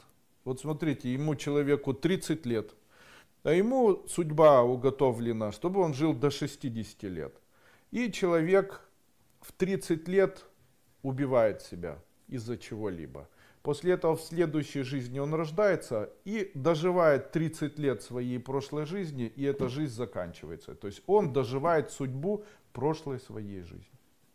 Вот смотрите, ему человеку 30 лет, а ему судьба уготовлена, чтобы он жил до 60 лет. И человек в 30 лет убивает себя из-за чего-либо. После этого в следующей жизни он рождается и доживает 30 лет своей прошлой жизни, и эта жизнь заканчивается. То есть он доживает судьбу прошлой своей жизни.